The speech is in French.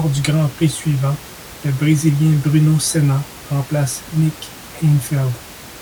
Lors du Grand Prix suivant, le Brésilien Bruno Senna remplace Nick Heidfeld.